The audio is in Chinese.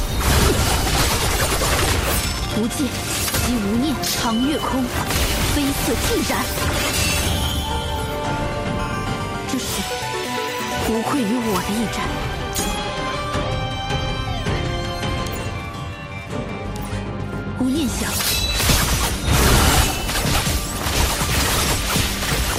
无界，即无念。长月空，飞色尽然。这是无愧于我的一战。无念想，